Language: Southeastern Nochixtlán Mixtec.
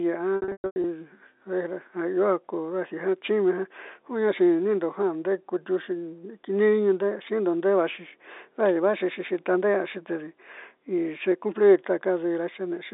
a io in ja kuja chimi ja ja a xi'inindo ja nde'e kutiuxi ñiiñu ndee yaaxixi deja vaaxixi xiintandaañaaxi tedi xe c plir takaderaxi neexi